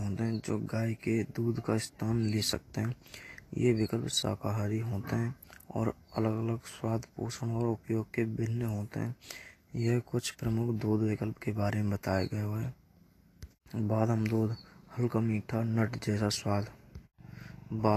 हैं। जो गाय के दूध का स्थान ले सकते हैं। वहाँ विकल्प विकसित होते हैं, और अलग-अलग स्वाद पोषण होता है। और उपयोग कई भिन्न होता है। यह कुछ प्रमुख दूध निकाल के बारे में बताया गया है बादाम दूध हल्का मीठा नट चेहरा स्वाद बादाम